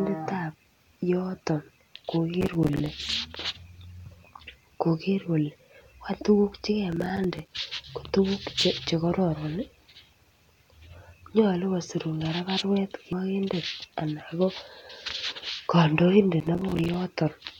yoto koker kole tuguk chekemande ko tuguk chekororon. Nyolu kora kosirun baruet kandoindet nebo yoto